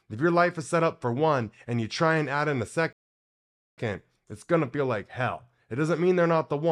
If your life is set up for one and you try and add in a second, it's going to feel like hell. It doesn't mean they're not the